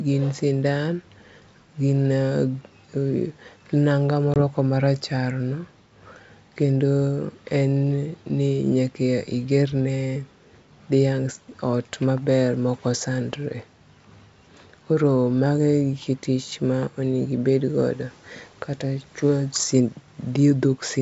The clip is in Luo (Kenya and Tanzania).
en sindan nanga morwako marachar no kendo en ni nyaka iger ne dhiang' ot maber moko sandre . Koro mago e gige tich ma onego ibed godo kata chuoyo dhok